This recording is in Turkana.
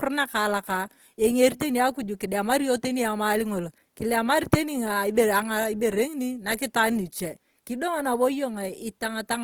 ng'akuro nakaulaka engeri teni akuju kidemari yong'o teni emali ng'olo. kilemari teni ibere ng'ini nak itaan niche kidong nabo yong'o itang'atang'at